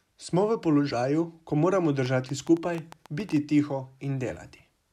Smo v položaju, ko moramo držati skupaj, biti tiho in delati.